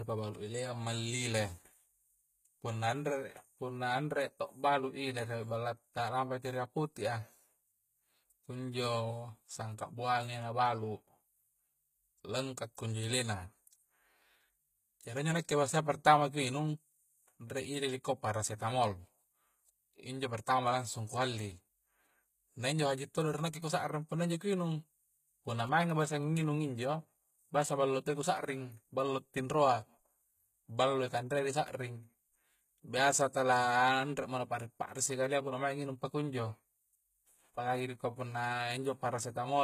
dipabbalu ele'a malli' ile' punna anre' punna anre' to' balu ile' ri sere' balla'ta, lammpaki' ri apotik'a kunjo sangka buange' na balu lengka' kunjo ele'na jari injo nakke'a biasa pertama'a ku nginung re' ile' dikoa' parasetamol, injo pertama langsung ku halli', na injo haji' todo ji' ri nakke' kusa'ring punna injo kunginung punna maenga biasa nginung injo biasa ballo to kusa'ring, ballo tindroa', ballo kanre'a ri sa'ring, biasa tala anre'mo napa're-pa'risi kalea punna mae nginung pakunjo' palagi ko dipunna' injo parasetamol